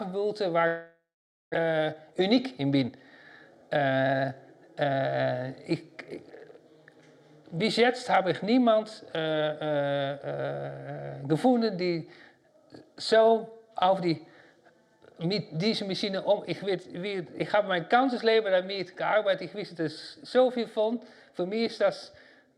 waar eh, uniek in bin. Äh, heb ik bis jetzt heb ik niemand äh, gevonden die zo over die met om, machine weet ik ik wird, mijn kansen mein ganzes Leben ik wist Ik wist zoveel so Voor mij is dat ist